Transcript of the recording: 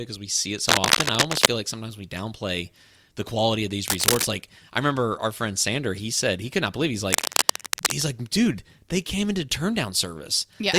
because we see it so often. I almost feel like sometimes we downplay the quality of these resorts. Like I remember our friend Sander, he said he could not believe he's like he's like, dude, they came into turn down service. Yeah. They